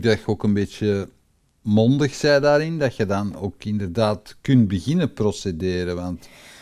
dat je ook een beetje mondig zei daarin, dat je dan ook inderdaad kunt beginnen procederen. Want...